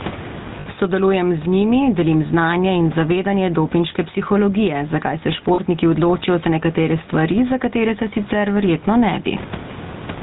Sodelujem z njimi, delim znanje in zavedanje dopinške psihologije, zakaj se športniki odločijo za nekatere stvari, za katere se sicer verjetno ne bi.